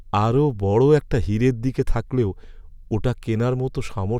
আরও বড় একটা হীরের দিকে থাকলেও ওটা কেনার মতো সামর্থ্য